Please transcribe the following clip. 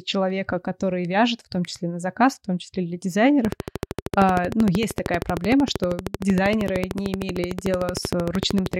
человека, который вяжет, в том числе на заказ, в том числе для дизайнеров, а, ну, есть такая проблема, что дизайнеры не имели дела с ручным